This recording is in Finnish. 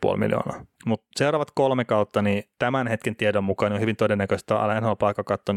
miljoonaa. Mutta seuraavat kolme kautta, niin tämän hetken tiedon mukaan niin on hyvin todennäköistä, että NHL-paikkakatto